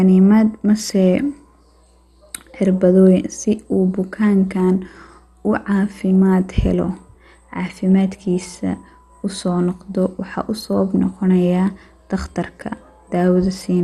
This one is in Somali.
,kanimaad mase cirbadoyin si uu bukankaan u cafimaad helo, cafimadkisa usoo noqodo waxaa usoo noqonaya dhakhtarka dawada